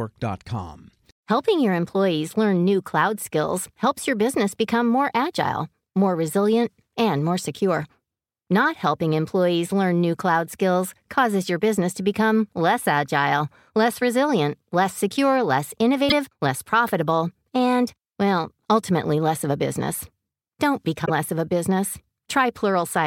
federalnewsnetwork.com. Helping your employees learn new cloud skills helps your business become more agile, more resilient, and more secure. Not helping employees learn new cloud skills causes your business to become less agile, less resilient, less secure, less innovative, less profitable, and, well, ultimately less of a business. Don't become less of a business. Try Pluralsight